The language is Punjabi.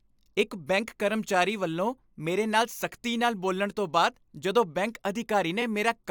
ਇਕ ਬੈਂਕ ਕਰਮਚਾਰੀ ਵੱਲੋਂ ਮੇਰੇ ਨਾਲ ਸਖ਼ਤੀ ਨਾਲ ਬੋਲਣ ਤੋਂ ਬਾਅਦ ਜਦੋਂ ਬੈਂਕ ਅਧਿਕਾਰੀ ਨੇ ਮੇਰਾ